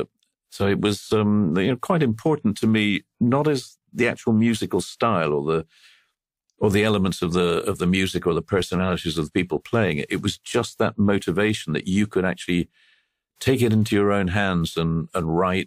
So it was um, you know, quite important to me, not as the actual musical style or the or the elements of the of the music or the personalities of the people playing it. It was just that motivation that you could actually take it into your own hands and and write